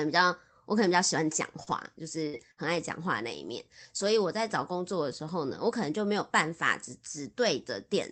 能比较，我可能比较喜欢讲话，就是很爱讲话的那一面，所以我在找工作的时候呢，我可能就没有办法只只对着电